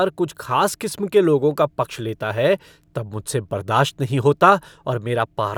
कुछ खास किस्म के लोगों का पक्ष लेता है तब मुझसे बर्दाश्त नहीं होता और मेरा पारा